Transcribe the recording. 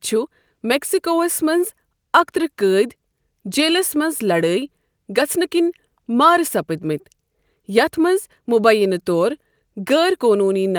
چھِ میٚکسِکوہس منٛز اکہٕ ترٕہ قٲدۍ جیلس منٛز لَڑٲیۍ گَژھنہٕ کِنہِ مارٕ سَپٕدمٕتۍ ، یتھ منٛز مُبینہٕ طور غٲر قونوٗنی